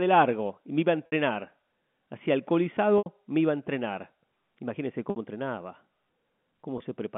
de largo y me iba a entrenar. Así alcoholizado me iba a entrenar. Imagínense cómo entrenaba, cómo se